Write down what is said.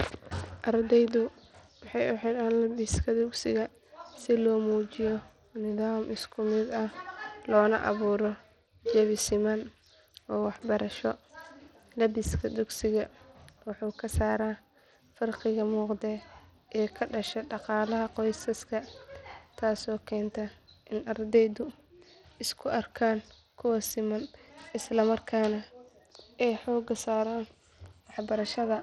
Ardaydu waxay u xidhaan labiska dugsiga si loo muujiyo nidaam isku mid ah loona abuuro jawi siman oo waxbarasho. Labbiska dugsiga wuxuu ka saaraa farqiga muuqda ee ka dhasha dhaqaalaha qoysaska taasoo keenta in ardaydu isku arkaan kuwo siman islamarkaana ay xoogga saaraan waxbarashada